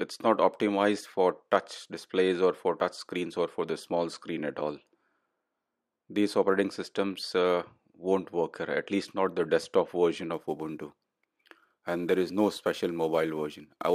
it's not optimized for touch displays or for touch screens or for the small screen at all. These operating systems uh, won't work here, at least not the desktop version of Ubuntu. And there is no special mobile version. I